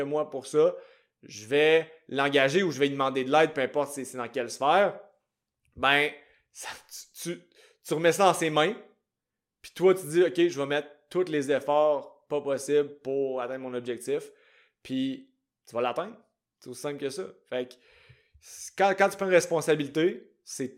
moi pour ça. Je vais l'engager ou je vais lui demander de l'aide, peu importe c'est dans quelle sphère. Ben, tu, remets ça en ses mains. Puis toi, tu dis, OK, je vais mettre tous les efforts pas possibles pour atteindre mon objectif. Puis tu vas l'atteindre. C'est aussi simple que ça. Fait que, quand, quand tu prends une responsabilité, c'est